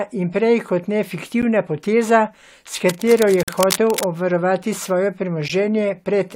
in prej kot ne fiktivna poteza, s katero je hotel obvarovati svoje premoženje pred